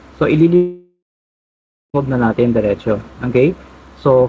So ililipat na natin diretso. Okay? So